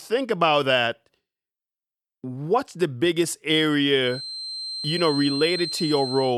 think about that, what's the biggest area, you know, related to your role